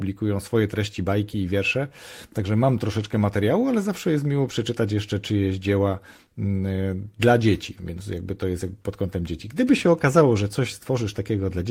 publikują swoje treści, bajki i wiersze. Także mam troszeczkę materiału, ale zawsze jest miło przeczytać jeszcze czyjeś dzieła mm, dla dzieci, więc jakby to jest pod kątem dzieci. Gdyby się okazało, że coś stworzysz takiego dla